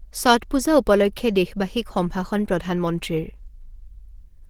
ছঠ পূজা উপলক্ষে দেশবাসীক সম্ভাষণ প্ৰধানমন্ত্ৰীৰ